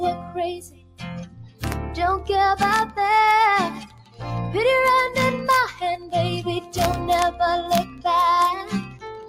we're crazy, don't care about.